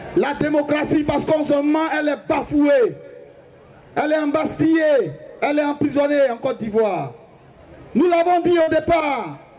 la démocratie parce qu'en ce moment, elle est bafouée, elle est embastillée, elle est emprisonnée en Côte d'Ivoire. Nous l'avons dit au départ,